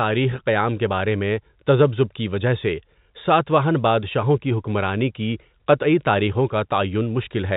تاریخ قیام کے بارے میں تذبذب کی وجہ سے، ساتواہن بادشاہوں کی حکمرانی کی قطعی تاریخوں کا تعین مشکل ہے۔